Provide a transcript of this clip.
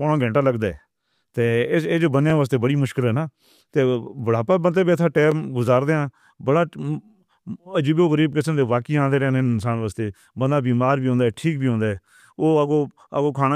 پَون گھنٹہ لگ دے تے، یہ جو بݨے ہے اُس توں وڈی مشکل ہے ناں تے بُڑھاپا۔ او عجیب، او غریب پسند ہے اِنسان بس تھے بندہ بیمار بھی ہووݨ دے، ٹھیک بھی ہووݨ دے۔ او ابّے او ابّے او کھانا